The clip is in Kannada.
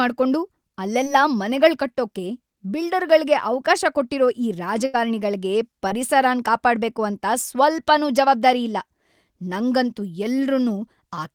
ಮಾಡ್ಕೊಂಡು ಅಲ್ಲೆಲ್ಲ ಮನೆಗಳ್ ಕಟ್ಟೋಕೆ ಬಿಲ್ಡರ್‌ಗಳ್ಗೆ ಅವ್ಕಾಶ ಕೊಟ್ಟಿರೋ ಈ ರಾಜಕಾರಣೆಗಳ್ಗೆ ಪರಿಸರನ್‌ ಕಾಪಾಡ್ಬೇಕು ಅಂತ ಸ್ವಲ್ಪನೂ ಜವಾಬ್ದಾರಿ ಇಲ್ಲ, ನಂಗಂತೂ ಎಲ್ರುನ್ನೂ ಆ